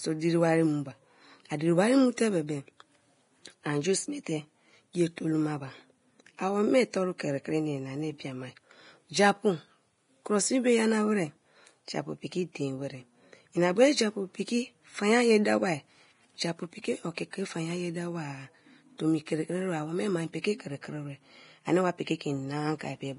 so diri wari muba a dirii wari mu ba a diri wari mu te bebe anju sme te ye tolo maba awome toru kriki na ani na anga be